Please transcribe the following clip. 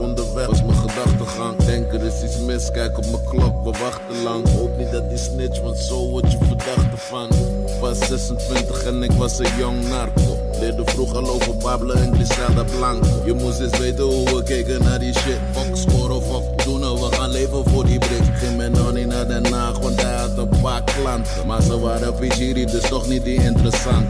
onderweg was mijn gedachtegang. Denk er is iets mis, kijk op mijn klok, we wachten lang. Hoop niet dat die snitch, want zo word je verdachte van. Pas was 26 en ik was een jong narco. Leerde vroeg al over Pablo en Grisada Blanco. Je moest eens weten hoe we keken naar die shit. Fuck score of fuck doen, nou, we gaan leven voor die blik. Ging met niet naar Den Haag, want hij had een maar ze waren vigieri, dus toch niet die interessant.